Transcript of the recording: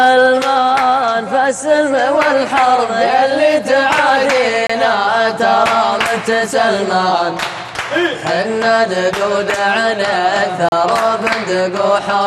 سلمان فالسلم والحرب اللي تعادينا ترى مت سلمان حنا نقود على ثرى بندق وحرب